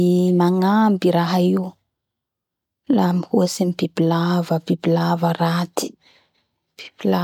mahate hotia biby mitondra fahombiaza aminolo